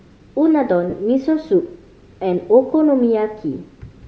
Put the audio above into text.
Unadon Miso Soup and Okonomiyaki